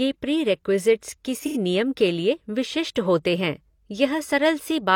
ये प्रीरेक्विज़िट्स किसी नियम के लिए विशिष्ट होते हैं, यह सरल सी